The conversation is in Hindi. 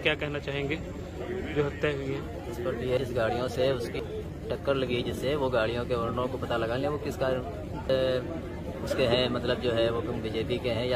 क्या कहना चाहेंगे जो हत्या हुई है इस पर भी है जिस गाड़ियों से उसकी टक्कर लगी जिससे वो गाड़ियों के वर्णों को पता लगा लिया वो किस कारण उसके हैं मतलब जो है वो बीजेपी के हैं या